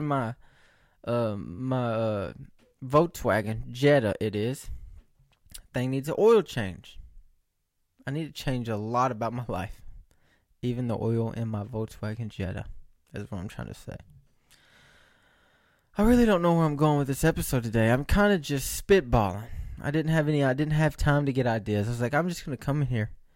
my, uh, my uh, Volkswagen Jetta. It is. Thing needs an oil change. I need to change a lot about my life, even the oil in my Volkswagen Jetta. Is what I'm trying to say. I really don't know where I'm going with this episode today. I'm kind of just spitballing. I didn't have any. I didn't have time to get ideas. I was like, I'm just gonna come in here